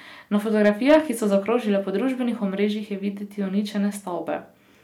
Na fotografijah, ki so zaokrožile po družbenih omrežjih, je videti uničene stavbe.